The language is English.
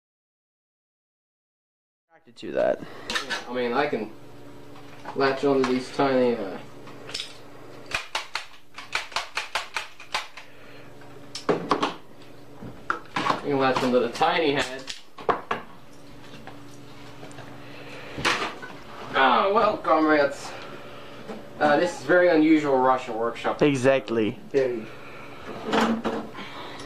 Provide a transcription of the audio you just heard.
It would have been mm-hmm. attracted to that. Yeah, I mean, I can latch onto these tiny, uh, cooking lesson that tiny head. Ah, oh, well, comrades. Uh, this is very unusual Russian workshop. Exactly. Very.